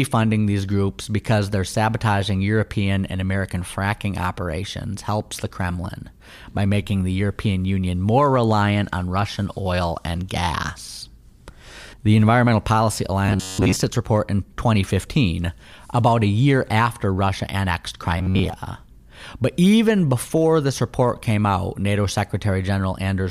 funding these groups because they're sabotaging European and American fracking operations, helps the Kremlin by making the European Union more reliant on Russian oil and gas the Environmental Policy Alliance released its report in 2015, about a year after Russia annexed Crimea. But even before this report came out, NATO Secretary General Anders